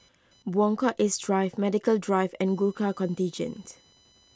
Buangkok East Drive Medical Drive and Gurkha Contingent